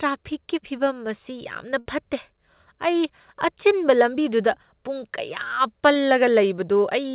ꯇ꯭ꯔꯥꯐꯤꯛꯀꯤ ꯐꯤꯕꯝ ꯑꯁꯤ ꯌꯥꯝꯅ ꯐꯠꯇꯦ꯫ ꯑꯩ ꯑꯆꯤꯟꯕ ꯂꯝꯕꯤꯗꯨꯗ ꯄꯨꯡ ꯀꯌꯥ ꯄꯜꯂꯒ ꯂꯩꯕꯗꯨ ꯑꯩ